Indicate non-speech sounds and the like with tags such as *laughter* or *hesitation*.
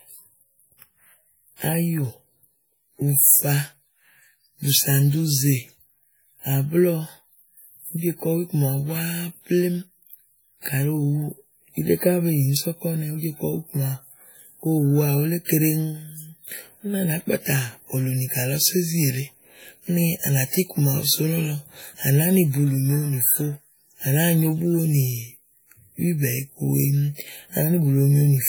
*hesitation* áyò, ufa, bùsànduzè, àblɔ̀ɔ, ùú je kɔ wú iku màawu búáá plémú. Kàyi òwuù, ikle ká be yì ni sɔ̀kɔ̀nɛ ùú je kɔ wú iku màawu ko ò wuà wulé keɖe, úni à nàá kpàtà òlò nìkà lɔ so ízi èle úni à ná tú iku màawu so nɔ̀lɔ, à nàá ni bùlu nyo nì fo, à nàáa nyo búwo ni húùbɛ kúweè nyo, à nàá ni bùulunyo nì